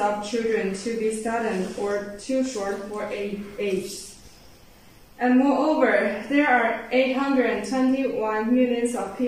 of children to be stunted or too short for age. And moreover, there are 821 millions of